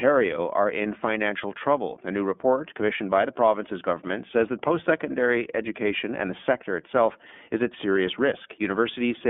Ontario are in financial trouble. A new report commissioned by the province's government says that post secondary education and the sector itself is at serious risk. Universities say